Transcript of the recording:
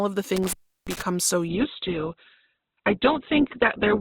of the things become so used to, I don't think that there